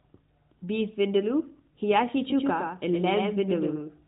Beef Vindaloo Hiyashi Chuka and Lamb Vindaloo